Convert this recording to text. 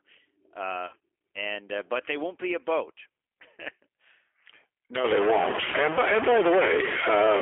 Uh, and uh, but they won't be a boat. no, they won't. And by and by the way,